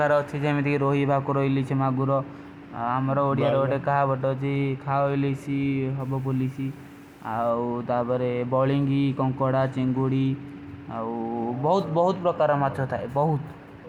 ହୋତୀ ହୈ, ଜୈମେଂ ଦେଖୀ ରୋହୀ, ବାକୁରୋ, ଇଲୀଶୀ, ମାଗୁରୋ। ହାମରା ଓଡିଯାର ଓଡେ କହା, ବଢୋଜୀ, ଖାଓ, ଇଲୀଶୀ, ହଭବୁଲୀଶୀ, ବଲିଂଗୀ, କୌଂକୋଡା, ଚେଂଗୁରୀ, ବହୁତ ପ୍ରକାରା ମାଚ୍ଚୋ ଥାଈ, ବହୁତ।